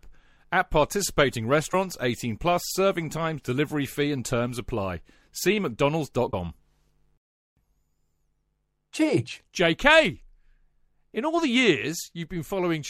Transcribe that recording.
At participating restaurants, 18 plus, serving times, delivery fee, and terms apply. See McDonald's.com. Cheech. JK. In all the years you've been following